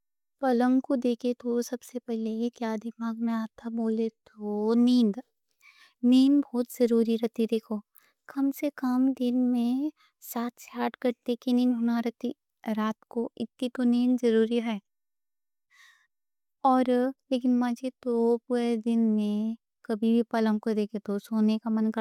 پلنگ کو دیکھے تو سب سے پہلے کیا دماغ میں آتا بولے تو نیند۔ نیند بہت ضروری رہتی، دیکھو۔ کم سے کم دن میں سات سے آٹھ گھنٹے کی نیند رہتی، رات کو اتنی تو نیند ضروری ہے۔ اور لیکن مجھے تو پورے دن میں کبھی بھی پلنگ کو دیکھے تو سونے کا من